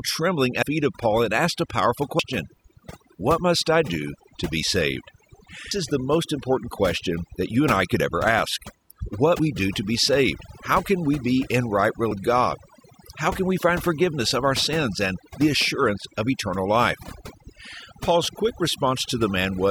trembling at feet of Paul and asked a powerful question What must I do to be saved? is the most important question that you and I could ever ask. What we do to be saved? How can we be in right with God? How can we find forgiveness of our sins and the assurance of eternal life? Paul's quick response to the man